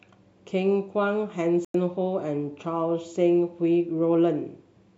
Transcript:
Ken Kwek Hanson Ho and Chow Sau Hai Roland